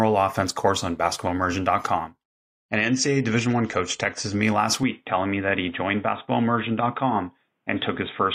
roll offense course on basketballimmersion.com. An NCAA Division One coach texted me last week telling me that he joined basketballimmersion.com and took his first